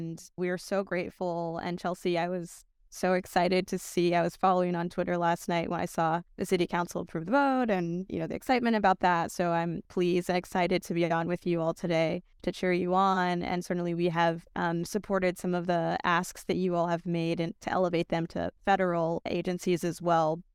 we're so grateful. And Chelsea, I was so excited to see. I was following on Twitter last night when I saw the city council approve the vote and, you know, the excitement about that. So I'm pleased and excited to be on with you all today to cheer you on. And certainly we have um, supported some of the asks that you all have made and to elevate them to federal agencies as well.